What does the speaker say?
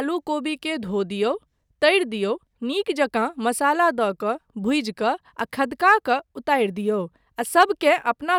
आलू कोबीकेँ धो दियौ, तरि दियौ, नीक जकाँ मसाला दऽ कऽ भुजि कऽ आ खदका कऽ उतारि दियौ आ सभकेँ अपनासँ